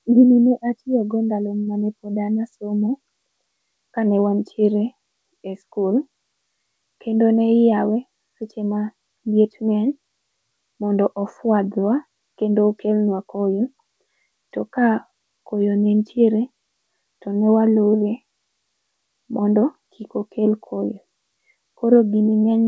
Gini ne atiyogo ndalo ma nepod an asomo, kane wantiere e skul. Kendo ne iyawe seche ma liet ng'eny, mondo ofwadhwa kendo okelnwa koyo, to ka koyo ni nitiere to newalore mondo kik okel koyo. Koro gini ng'enyne